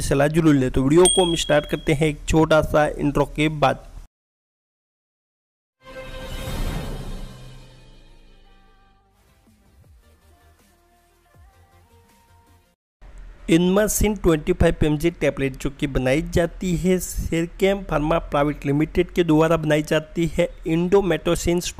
सलाह जरूर लें तो वीडियो को हम स्टार्ट करते हैं एक छोटा सा इंट्रो के बाद इनमसिन 25 फाइव एम टैबलेट जो कि बनाई जाती है सिरकेम फार्मा प्राइवेट लिमिटेड के द्वारा बनाई जाती है इंडोमेटोसिन